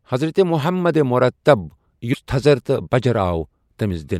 حضرتِ محمدؐ مرتب تھزر تہٕ بَجر آو تٔمِس دِنہٕ۔